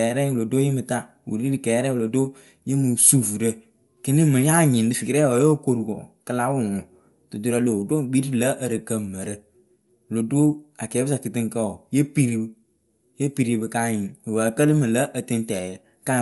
krɛŋ wɨlo ɖo yɨmɨta wɨ ri rɨ krɛŋ wɨlo ɖo yɨŋ mɨ suuvurǝ kini mɨŋ yaa nyɩŋ ŋwɨ rɨ firɛŋ wǝ yoo koru ko kɨ la wʊ ŋwɨ dudurǝ loo ɖo ŋ kpii rɨ lǝ̌ ǝrɨkǝ mǝrǝ. wɨlo ɖo akpɨsa kɨtɨŋkǝ ye piri pɨ ye piri pɨ anyɩŋ pɨ pǝǝ kǝlɨ mɨ lǝ̌ ǝtɨŋtǝǝyǝ kanyɩ